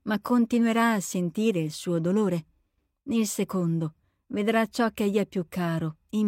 ma continuerà a sentire il suo dolore. Il secondo vedrà ciò che gli è più caro in